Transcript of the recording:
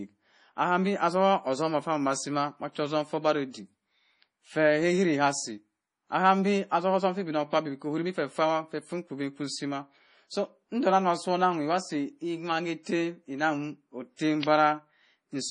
ahambi otogho otom obaro udik ahambi asoho osom boh fah ama asi mah acho otom foh abaro udik feh keri hiri hasi ahambi atosho osom fi obinokpabi ohiribi feh fah feh fum kwu binsima so ndona na asi onanghe wah asi ewan etem enanghem otem gbera nsoh